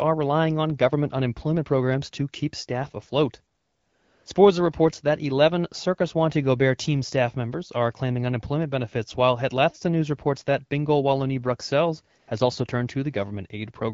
are relying on government unemployment programs to keep staff afloat. Sporza reports that 11 Circus Wanty Gobert team staff members are claiming unemployment benefits, while Het Laatste Nieuws reports that Bingoal Wallonie Bruxelles has also turned to the government aid